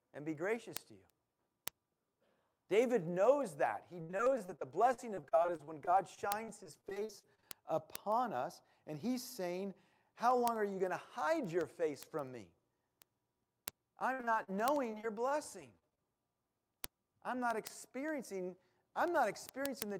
and be gracious to you. David knows that. He knows that the blessing of God is when God shines his face upon us, and he's saying, how long are you going to hide your face from me? I'm not knowing your blessing. I'm not experiencing, I'm not experiencing that you're,